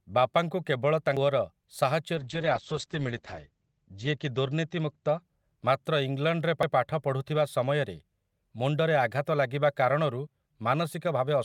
ବାପାଙ୍କୁ କେବଳ ତାଙ୍କ ପୁଅର ସାହଚର୍ଯ୍ୟରେ ଆଶ୍ୱସ୍ତି ମିଳିଥାଏ, ଯିଏକି ଦୁର୍ନୀତିମୁକ୍ତ ମାତ୍ର ଇଂଲଣ୍ଡରେ ପାଠ ପଢୁଥିବା ସମୟରେ ମୁଣ୍ଡରେ ଆଘାତ ଲାଗିବା କାରଣରୁ ମାନସିକ ଭାବେ